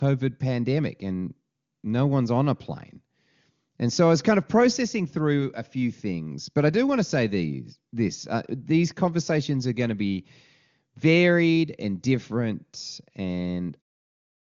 COVID pandemic and no one's on a plane. And so I was kind of processing through a few things, but I do want to say these this uh, these conversations are going to be varied and different and a lot of fun.